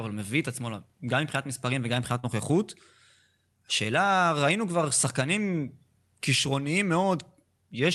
אבל מביא את עצמו, גם מבחינת מספרים וגם מבחינת נוכחות. השאלה, ראינו כבר שחקנים כישרוניים מאוד, יש